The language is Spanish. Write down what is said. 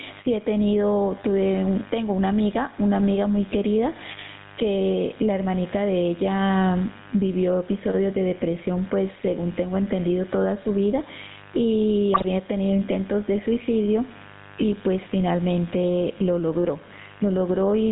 Sí he tenido, tuve, un- tengo una amiga, una amiga muy querida, que la hermanita de ella vivió episodios de depresión, pues según tengo entendido, toda su vida y había tenido intentos de suicidio y pues finalmente lo logró. Lo logró y